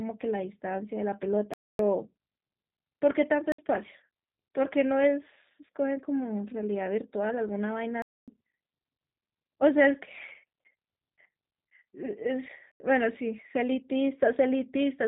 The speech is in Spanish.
como que la distancia de la pelota, pero ¿por qué tanto espacio? Porque no es escoger como realidad virtual, alguna vaina O sea, es que, e-, es, bueno, sí, es elitista, es elitista,